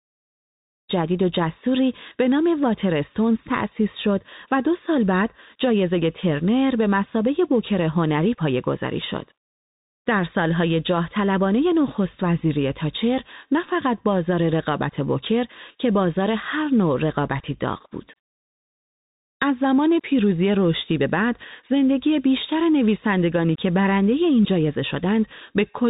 ی جدید و جسوری به نام واترستونز تأسیس شد و دو سال بعد جایزه ترنر به مسابه بوکر هنری پایه‌گذاری شد. در سالهای جاه طلبانه نخست وزیری تاچر نه فقط بازار رقابت بوکر که بازار هر نوع رقابتی داغ بود. از زمان پیروزی رشدی به بعد زندگی بیشتر نویسندگانی که برنده این جایزه شدند به